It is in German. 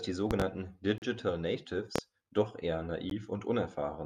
die sogenannten Digital Natives doch eher naiv und unerfahren